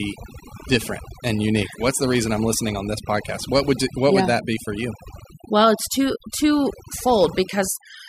different and unique. What's the reason I'm listening on this podcast? What would what yeah. would that be for you? Well, it's two twofold because